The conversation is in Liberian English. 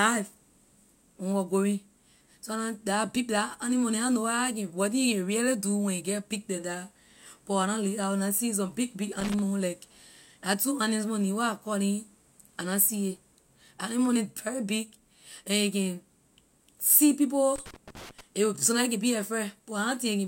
live when we wor going sometime la big la animal neh I na know how ley can wetin a can really do when a get big like that but I na lay eye on it I na see some big big animal like la two animals name where I calling I na see a la animal neh very big and a can see people a will sometime a can be afraid but I na think a can